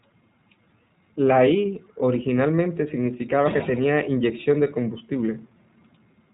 La 'i', originalmente, significaba que tenía inyección de combustible.